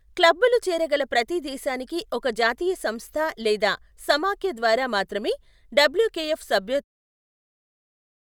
క్లబ్బులు చేరగల ప్రతి దేశానికి ఒక జాతీయ సంస్థ లేదా సమాఖ్య ద్వారా మాత్రమే డబ్ల్యుకెఎఫ్ సభ్యత్వాన్ని అనుమతిస్తుంది.